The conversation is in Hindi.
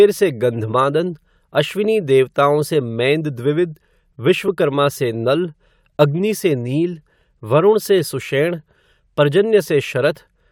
से गंधमादन, अश्र्विनी देवताओं से, मैंदद्विविद, विश्वकर्मा से नल, अग्नि से नील, वरुण से सुषेण, पर्जन्य से शरथ,